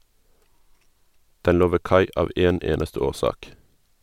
Den lå ved kai av en eneste årsak.